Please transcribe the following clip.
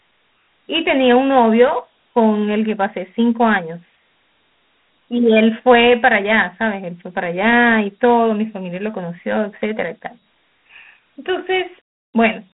Y tenía un novio con el que pasé cinco años. Y él fue para allá, ¿sabes? Él fue para allá y todo, mi familia lo conoció, etcétera y tal. Entonces, bueno,